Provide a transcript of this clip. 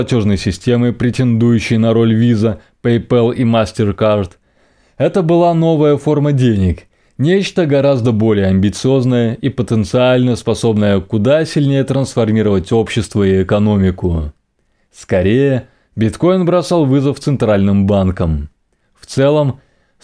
платежной системой, претендующей на роль Visa, PayPal и MasterCard. Это была новая форма денег, Нечто гораздо более амбициозное и потенциально способное куда сильнее трансформировать общество и экономику. Скорее, биткоин бросал вызов центральным банкам. В целом,